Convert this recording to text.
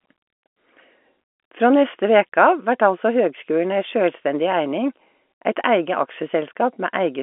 Frå neste veke av vert altså høgskulen ei sjølvstendig eining, eit eige aksjeselskap med eige